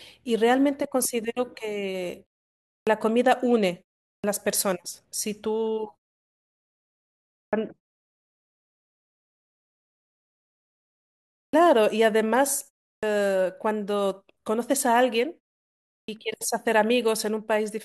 y realmente considero que, la comida une las personas. Si tú, cuan- claro, y además eh, cuando conoces a alguien y quieres hacer amigos en un país